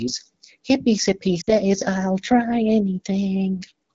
Hippy Sippy says I'll try anything!